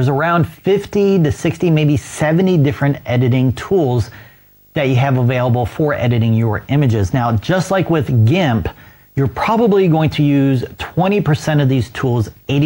around 50 to 60, maybe 70 different editing tools that you have available for editing your images. Now, just like with GIMP, you're probably going to use 20% of these tools